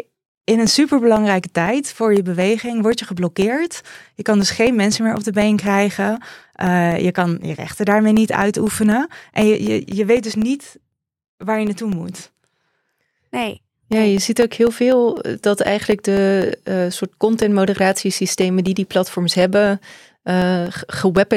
in een superbelangrijke tijd voor je beweging wordt je geblokkeerd. Je kan dus geen mensen meer op de been krijgen. Eh, je kan je rechten daarmee niet uitoefenen. En je, je, weet dus niet waar je naartoe moet. Nee. Ja, je ziet ook heel veel dat eigenlijk de eh, soort content moderatiesystemen die die platforms hebben, uh,